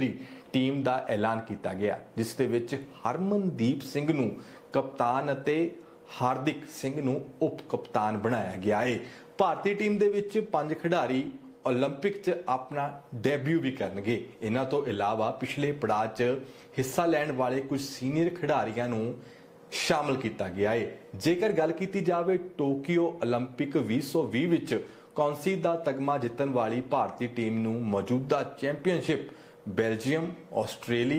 team ਦਾ ਐਲਾਨ ਕੀਤਾ ਗਿਆ ਜਿਸ ਦੇ ਵਿੱਚ ਹਰਮਨਦੀਪ ਸਿੰਘ ਨੂੰ ਕਪਤਾਨ ਅਤੇ ਹਾਰਦਿਕ ਸਿੰਘ ਨੂੰ ਉਪ ਕਪਤਾਨ ਬਣਾਇਆ ਗਿਆ ਹੈ ਭਾਰਤੀ ਟੀਮ ਦੇ ਵਿੱਚ ਪੰਜ ਖਿਡਾਰੀ 올림픽 'ਚ ਆਪਣਾ ਡੈਬਿਊ ਵੀ ਕਰਨਗੇ ਇਹਨਾਂ ਤੋਂ ਇਲਾਵਾ ਪਿਛਲੇ ਪੜਾਅ 'ਚ ਹਿੱਸਾ ਲੈਣ ਵਾਲੇ ਕੁਝ ਸੀਨੀਅਰ ਖਿਡਾਰੀਆਂ ਨੂੰ ਸ਼ਾਮਲ ਕੀਤਾ ਗਿਆ ਹੈ ਜੇਕਰ ਗੱਲ ਕੀਤੀ ਜਾਵੇ ਟੋਕੀਓ 올림픽 2020 ਵਿੱਚ ਕੌਂਸੀ ਦਾ ਤਗਮਾ ਜਿੱਤਣ ਵਾਲੀ ਭਾਰਤੀ ਟੀਮ ਨੂੰ ਮੌਜੂਦਾ ਚੈਂਪੀਅਨਸ਼ਿਪ ਬੈਲਜੀਅਮ ਆਸਟ੍ਰੇਲੀਆ